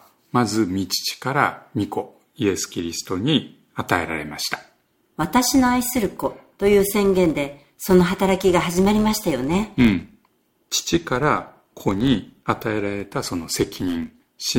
まず道父から御子、イエス・キリストに与えられました。私の愛する子という宣言で、その働きが始まりましたよね。うん。父から子に与えられたその責任、使